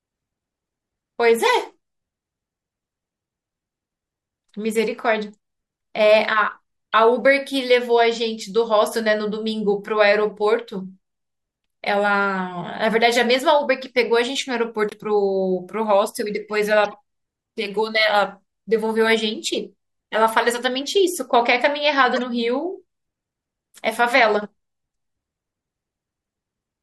Pois é, misericórdia. É a, a Uber que levou a gente do hostel, né, no domingo para o aeroporto. Ela, na verdade, é a mesma Uber que pegou a gente no aeroporto pro, pro hostel e depois ela pegou, né, ela devolveu a gente. Ela fala exatamente isso. Qualquer caminho errado no Rio é favela.